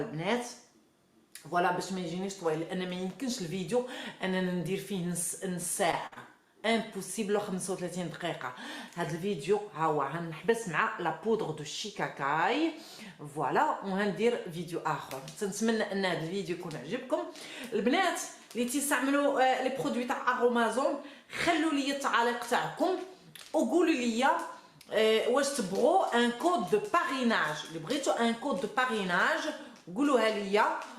البنات فوالا باش ما يجينيش طويل لان ما يمكنش الفيديو اننا ندير فيه نص ساعه امبوسيبل 35 دقيقه هذا الفيديو ها هو غنحبس مع لا بودغ دو شيكاكاي فوالا وغندير فيديو اخر تنتمنى ان هذا الفيديو يكون عجبكم البنات اللي تيستعملوا آه، لي برودوي تاع ارومازون خلوا لي التعليق تاعكم وقولوا لي واش تبغوا ان كود دو باريناج اللي بغيتوا ان كود دو باريناج قولوها ليا